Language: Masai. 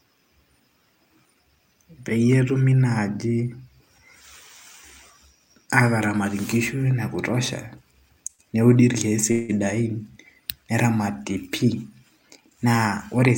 peyie etumi naaji ataramat inkishu ene kutosha neudi irkeek sidain neramati pii naa ore